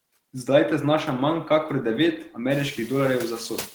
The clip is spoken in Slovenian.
Zdaj ta znaša manj kakor devet ameriških dolarjev za sod.